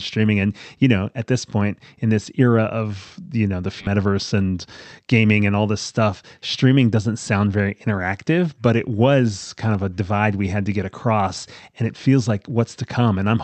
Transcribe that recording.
streaming. And you know, at this point in this era of you know the future metaverse and gaming and all this stuff, streaming doesn't sound very interactive, but it was kind of a divide we had to get across. And it feels like what's to come. And I'm